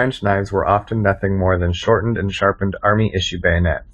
"trench knives" were often nothing more than shortened and sharpened Army-issue bayonets.